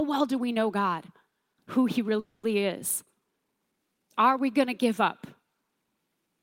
well do we know God, who He really is? Are we going to give up